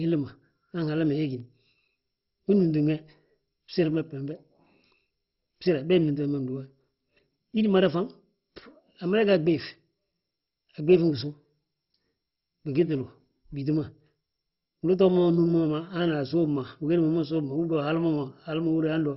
hilli ma, han hala ma he gíni; Wi nnúmtin we, bsire bembe, bsire bee númti bembe mdúba, hidi mada faŋ, Amada ga a giɓéŧ, a giɓéŧin gisu, wi gitilu bíti ma, ndu utoo mo unúm ma hana a suub ma; Ugéd ma mo suub ma halla uhal ma mo hala ma húri yaa hando